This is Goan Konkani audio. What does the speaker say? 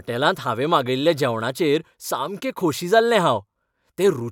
हॉटेलांत हांवें मागयल्ल्या जेवणाचेर सामकें खोशी जाल्लें हांव. तें